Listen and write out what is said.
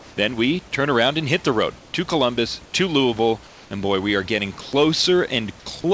Then we turn around and hit the road to Columbus, to Louisville. And boy, we are getting closer and